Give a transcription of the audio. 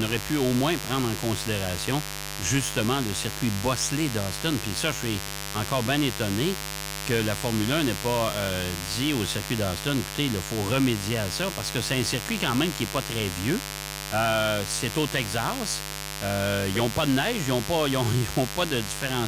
aurait pu au moins prendre en considération justement le circuit bosselé d'Austin. Puis ça, je suis encore bien étonné que la Formule 1 n'ait pas euh, dit au circuit d'Austin, écoutez, il faut remédier à ça, parce que c'est un circuit quand même qui n'est pas très vieux. Euh, c'est au Texas. Euh, ils n'ont pas de neige, ils n'ont pas, ils ont, pas de différentiel